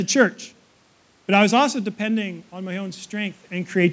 a church. But I was also depending on my own strength and